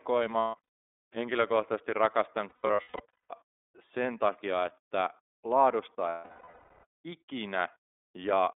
valikoima. Henkilökohtaisesti rakastan Korosopia sen takia, että laadusta ikinä ja